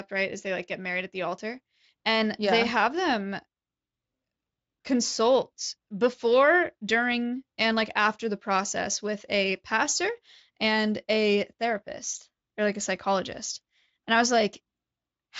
right? Is they like get married at the altar. And yeah. they have them consult before, during, and like after the process with a pastor and a therapist or like a psychologist. And I was like,